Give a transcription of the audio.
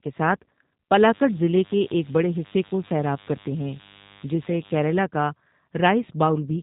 کے ساتھ پلاکڈ ضلعے کے ایک بڑے حصے کو سیراب کرتے ہیں جسے کیرالہ کا 'رائس باؤل' بھی